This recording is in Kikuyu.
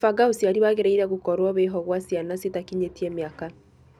Kũbanga ũciari wangĩrĩire gũkorwo wĩho gwa ciana citakinyĩtie miaka.